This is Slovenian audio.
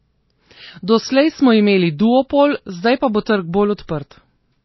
Doslej smo imeli duopol, zdaj pa bo trg bolj odprt.